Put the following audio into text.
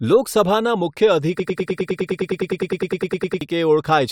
લોકસભાના મુખ્ય અધિકારી તરીકે ઓળખાય